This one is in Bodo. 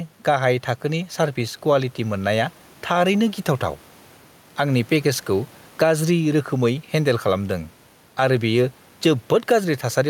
गाहाय थाखोनि सारभिस क्वालिटि मोननाया थारैनो गिथावथाव। आंनि पेकेजखौ गाज्रि रोखोमै हेनदेल खालामदों आरो बेयो जोबोद गाज्रि थासारिआव